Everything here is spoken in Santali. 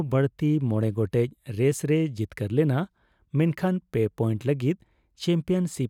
ᱵᱟᱹᱲᱛᱤ ᱢᱚᱬᱮ ᱜᱚᱴᱮᱡ ᱨᱮᱥ ᱨᱮᱭ ᱡᱤᱛᱠᱟᱹᱨ ᱞᱮᱱᱟ ᱢᱮᱱᱠᱷᱟᱱ ᱯᱮ ᱯᱚᱭᱮᱱᱴ ᱞᱟᱹᱜᱤᱫ ᱪᱟᱢᱯᱤᱭᱚᱱᱥᱤᱯᱮ